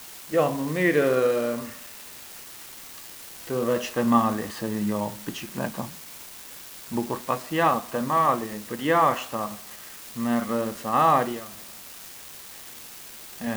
Prilli për mua ë moi i Pashkvet, moi i Shën Gjergjit, ë moi kur na njeri lehet pamet, skurse ë kapudhani prilli, prilli ë skurse ë kapudhani, përçë lehe pamet.